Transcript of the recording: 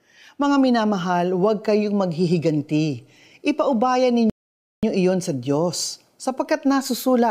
Mga minamahal, huwag kayong maghihiganti. Ipaubaya ninyo iyon sa Diyos, sapagkat nasusulat,